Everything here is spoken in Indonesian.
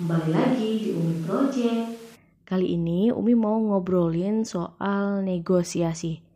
kembali lagi di Umi Project. Kali ini Umi mau ngobrolin soal negosiasi.